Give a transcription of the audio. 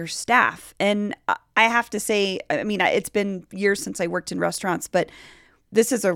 your staff. And I have to say, I mean, it's been years since I worked in restaurants, but this is a